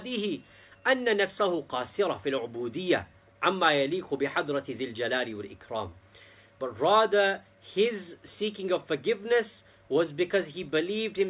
أن نفسه قاصرة في العبودية عما يليق بحضرة ذي الجلال والإكرام. But rather his seeking of forgiveness was because he believed